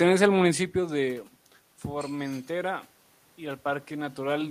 Pertenece al municipio de Formentera y al parque natural de